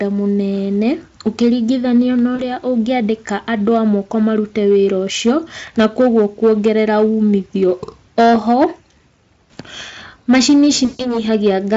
mũnene ũkĩringithania na ũrĩa ũngĩandĩka andũ a moko marute wĩra ũcio na koguo kuongerera umithio, oho macini ici nĩinyihagia